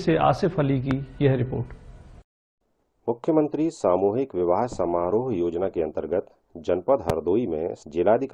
से आसिफ अली की यह रिपोर्ट मुख्यमंत्री सामूहिक विवाह समारोह योजना के अंतर्गत जनपद हरदोई में जिलाधिकारी